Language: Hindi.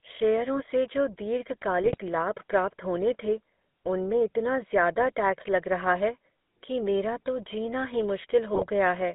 शेयरों से जो दीर्घकालिक लाभ प्राप्त होने थे, उनमें इतना ज़्यादा टैक्स लग रहा है कि मेरा तो जीना ही मुश्किल हो गया है।